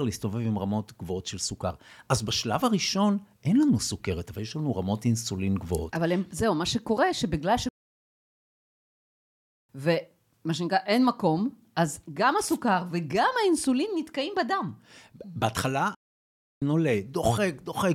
להסתובב עם רמות גבוהות של סוכר. אז בשלב הראשון אין לנו סוכרת, אבל יש לנו רמות אינסולין גבוהות. אבל הם, זהו, מה שקורה, שבגלל שכמו ומה שנקרא, אין מקום, אז גם הסוכר וגם האינסולין נתקעים בדם. בהתחלה עולה, דוחק, דוחק